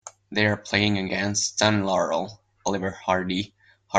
They are playing against Stan Laurel, Oliver Hardy,